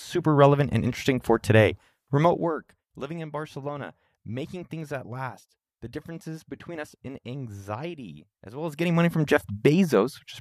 super relevant and interesting for today remote work, living in Barcelona, making things that last, the differences between us in anxiety, as well as getting money from Jeff Bezos, which is